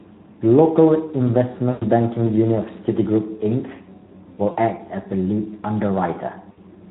the local investment banking unit of Citigroup Inc will act as the lead underwriter